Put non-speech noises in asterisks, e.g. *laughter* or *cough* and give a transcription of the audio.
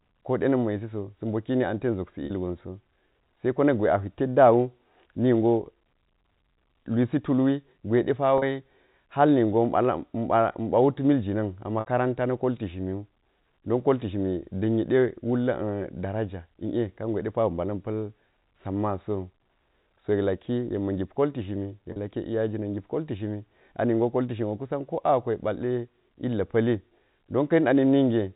ko de na̱m ma̱ yisi so, sa̱ mboki ni an ten zopsi ilgon so se ko na̱k gwe a hwit dedda wu ningo lwisi tulwi gwe depawe hal ningo *hesitation* ma̱ ba wut miljina̱m a makaran na̱ kolti zhmi wu don kolh zhimi da̱nya̱ dē wul *hesitation* daraja l'e kangwe depa bi mbala̱n pa̱l samma so wu. So yek laki yek ma̱ ngip kolti zhinu yek laki yek iyaye jina̱n rigip kolti zhimi a ningo kolti zhin wo kusen ko a ako yek balɗe ilga̱ pa̱li don ka̱ni ɗa na̱k ninge